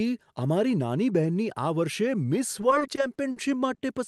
અમારી નાની બહેનની આ વર્ષે મિસ વર્લ્ડ ચેમ્પિયનશિપ માટે